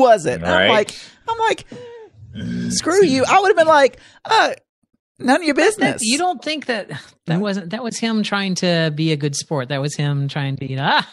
was it? Right. I'm like, I'm like, Screw you. I would have been like, uh, none of your business. You don't think that that wasn't that was him trying to be a good sport. That was him trying to, you know, ah,